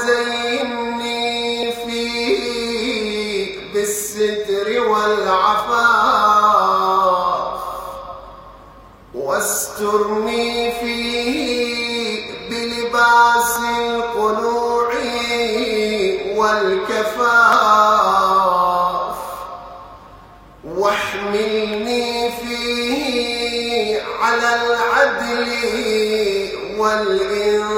زيني فيك بالستر واسترني فيه بلباس القلوع والكفاف واحملني فيه على العالم